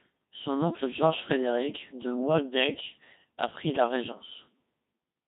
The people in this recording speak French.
Son oncle Georges-Frédéric de Waldeck a pris la régence.